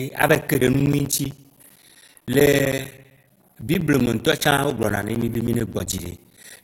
ava yi ke ɖe enu nyui ŋti. Le Bible me ŋtɔ tsã, wo gblɔna na mì be mì ne gbɔ dziɖi